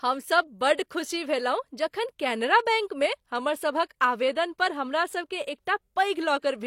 हमसभ बड़ खुसी भेलहुँ जखन केनरा बैंकमे हमर सभक आवेदन पर हमरा सबकेँ एकटा पैघ लॉकर